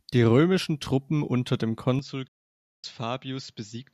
Die römischen Truppen unter dem Konsul Fabius besiegten